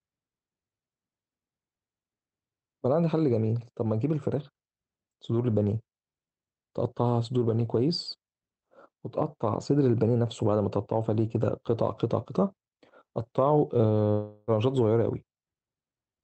ما انا عندي حل جميل طب ما تجيب الفراخ صدور البانيه تقطعها صدور بانيه كويس وتقطع صدر البانيه نفسه بعد ما تقطعه فليه كده قطع قطع قطع قطعه آه طرنشات صغيره قوي